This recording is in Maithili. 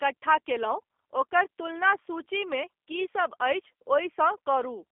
एकट्ठा कयलहुँ ओकर तुलना सूचीमे कीसभ अछि ओहिसँ करू।